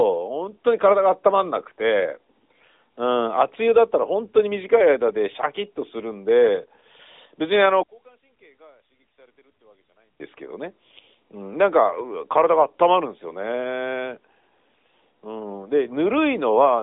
本当に体が温まんなくて。うん、熱湯だったら本当に短い間でシャキッとするんで、別にあの、交感神経が刺激されてるってわけじゃないんですけどね。うん、なんか、体が温まるんですよね。うん、で、ぬるいのは